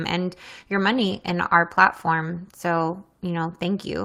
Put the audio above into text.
and your money in our platform. So, you know, thank you.